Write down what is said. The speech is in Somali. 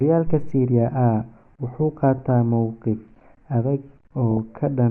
Horyaalka Serie A wuxuu qaataa mowqif adag oo ka dhan